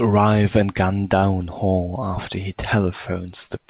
arrive and gun down Hall after he telephones the